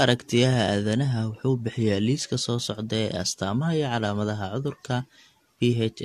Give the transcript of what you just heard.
Aaragtiyaha Aadanaha wuxuu bixiyaa liiska soo socda ee astamaha iyo calaamadaha cudurka